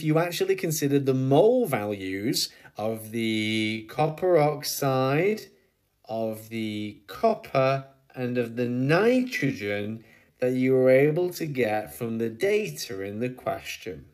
you actually considered the mole values of the copper oxide, of the copper, and of the nitrogen that you were able to get from the data in the question.